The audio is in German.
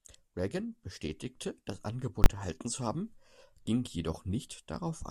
Reagan bestätigte, das Angebot erhalten zu haben, ging jedoch nicht darauf